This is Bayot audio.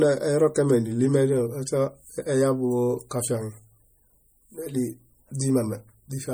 amixunerokeemi níɭi eyakafiaŋi neɭi źimame źifiaġaɭo